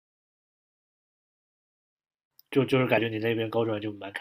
就就是感觉你在那边高中就蛮开